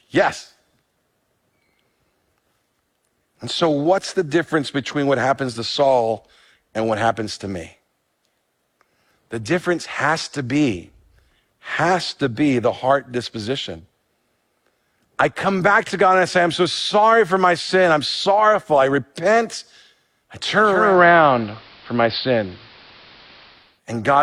Yes. And so, what's the difference between what happens to Saul and what happens to me? The difference has to be has to be the heart disposition. I come back to God and I say, I'm so sorry for my sin. I'm sorrowful. I repent. I turn around for my sin. And God